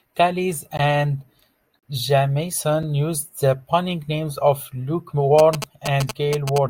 Callis and Jamieson used the punning names of Luke Warm and Gail Warning.